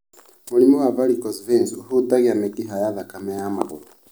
Mũrimũ wa varicose veins ũhutagia mĩkiha ya thakame ya magũrũ.